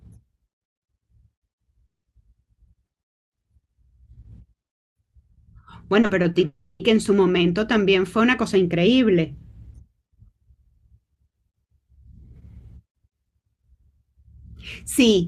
Bueno, pero Titanic en su momento también fue una cosa increíble. Sí,